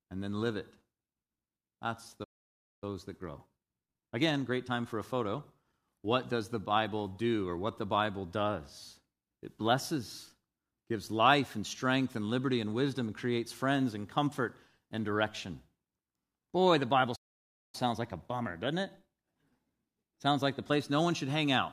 and then live it, that's those that grow. Again, great time for a photo. What does the Bible do or what the Bible does? It blesses, gives life and strength and liberty and wisdom, and creates friends and comfort and direction. Boy, the Bible sounds like a bummer, doesn't it? Sounds like the place no one should hang out.